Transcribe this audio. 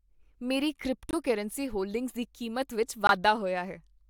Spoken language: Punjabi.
ਮੇਰੀ ਕ੍ਰਿਪਟੋਕਰੰਸੀ ਹੋਲਡਿੰਗਜ਼ ਦੀ ਕੀਮਤ ਵਿੱਚ ਵਾਧਾ ਹੋਇਆ ਹੈ।